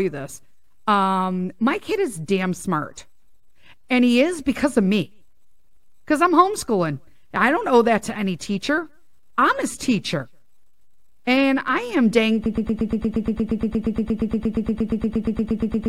you this um my kid is damn smart and he is because of me because i'm homeschooling i don't owe that to any teacher i'm his teacher and i am dang